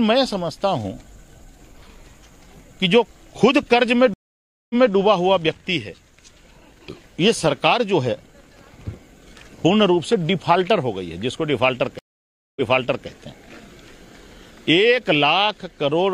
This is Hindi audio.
मैं समझता हूँ कि जो खुद कर्ज में डूबा हुआ व्यक्ति है ये सरकार जो है पूर्ण रूप से डिफाल्टर हो गई है जिसको डिफाल्टर कहते हैं एक लाख करोड़